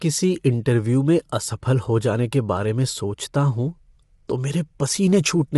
किसी इंटरव्यू में असफल हो जाने के बारे में सोचता हूँ तो मेरे पसीने छूटने